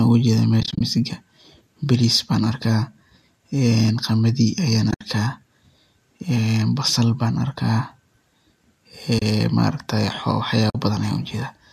oga jedaa mesha, misigada, baaris ban arkaa, qamadhi ayan arkaa, een basal ban arkaa ee wax badan ayan arkaa